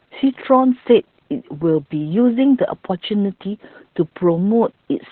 Citroen said it will be using the opportunity to promote its